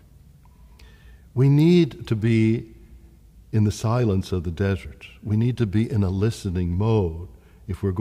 We need to be in the silence of the desert. We need to be in a listening mode if we're